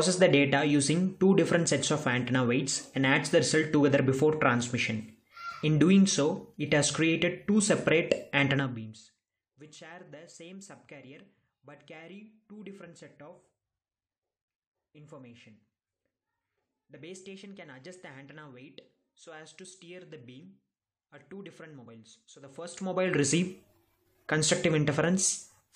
processes the data using two different sets of antenna weights and adds the result together before transmission. In doing so, it has created two separate antenna beams, which share the same subcarrier but carry two different set of information. The base station can adjust the antenna weight so as to steer the beam are two different mobiles. So the first mobile receive constructive interference